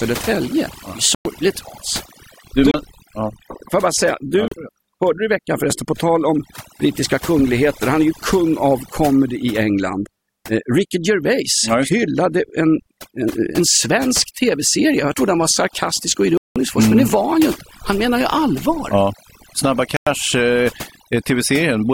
Södertälje. Ja. Det är ju sorgligt Hans. Du, du man, ja. får jag bara säga, du, ja, Hörde du i veckan förresten, på tal om brittiska kungligheter, han är ju kung av comedy i England. Eh, Ricky Gervais ja, hyllade en, en, en svensk tv-serie, jag trodde han var sarkastisk och ironisk först, mm. men det var han ju inte. Han menar ju allvar. Ja. Snabba Cash, eh, eh tv-serien,